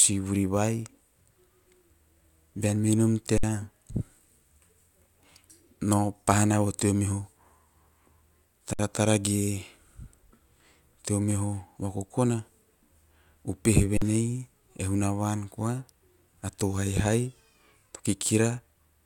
si vuri vai bean mei nom tea pahana vo tea meha taratara ge vakokona upehe venei e hnavan koa a to haihai, kikira